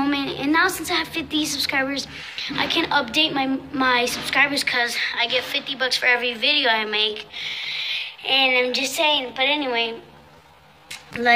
moment. And now since I have 50 subscribers, I can update my my subscribers because I get 50 bucks for every video I make. And I'm just saying, but anyway,